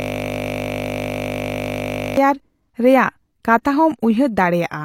ᱛᱮᱭᱟᱨ ᱨᱮᱭᱟᱜ ᱠᱟᱛᱷᱟᱦᱚᱸᱢ ᱩᱭᱦᱟᱹᱨ ᱫᱟᱲᱮᱭᱟᱜᱼᱟ